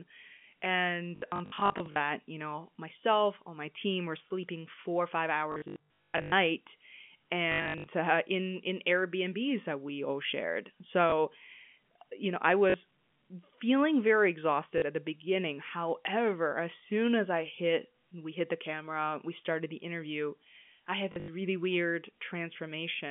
And on top of that, you know, myself on my team were sleeping four or five hours a, a night and uh, in, in Airbnbs that we all shared. So, you know, I was feeling very exhausted at the beginning. However, as soon as I hit, we hit the camera, we started the interview, I had this really weird transformation